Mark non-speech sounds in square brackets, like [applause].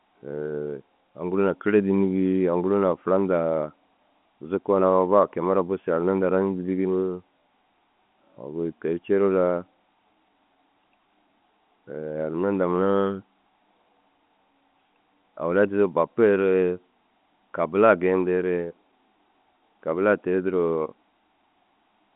aŋ guru na kere dînigii aŋ guru na fura nda zukoo na amma ba kôima raa buseere arna hundaa rayindii dîdigi ni. Agu te ru cire raa [hesitation] arna hundaa mura awalai tigisoo bapuere kabulaa geeyindeere kabulaa te- u duro